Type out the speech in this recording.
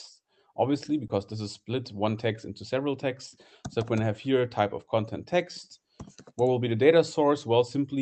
obviously, because this is split one text into several texts. So I'm going to have here type of content text. What will be the data source? Well, simply